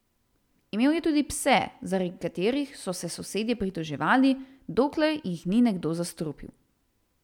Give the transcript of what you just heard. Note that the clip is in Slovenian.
Imel je tudi pse, zaradi katerih so se sosedje pritoževali, dokler jih ni nekdo zastrupil.